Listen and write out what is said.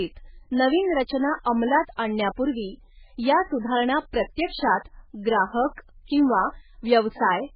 नवीन रचना अंमलात आणण्यापूर्वी, या सुधारणा प्रत्यक्षात ग्राहक किंवा व्यवसाय